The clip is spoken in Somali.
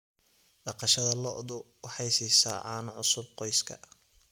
Dhaqashada lo'du waxay siisaa caano cusub qoyska.